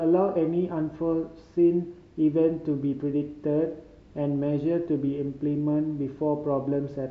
allow any unforeseen event to be predicted and measure to be implemented before problems